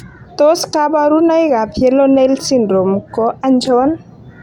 Tos kabarunoik ab Yellow nail syndrome ko achon?